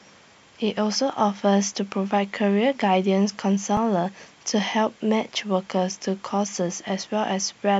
IT also offers to provide career guidance counsellor to help match workers to courses as well as